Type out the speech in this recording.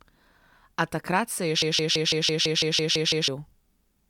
A takrat se je začel.